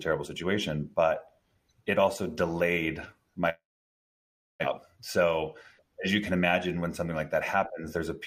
terrible situation, but it also delayed my job. So as you can imagine, when something like that happens, there's a